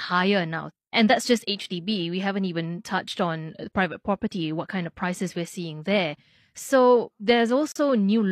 higher now. And that's just HDB. We haven't even touched on private property, what kind of prices we're seeing there. So there's also new